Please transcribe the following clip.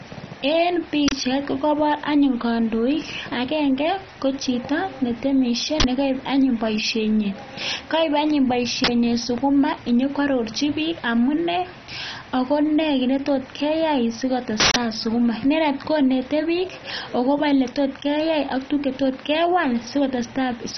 En bichait anyun kokabar kandoik ak koagenge ko Chito netemishe nekaib anyun baishenyin kaib anyun baishenyin sukuma konyo kwatochin bik amune akone kit netot keyai sikotesetai sukuma inendet konete bik akoba oletot keyai ak tuguk chetot kewal sikotesetai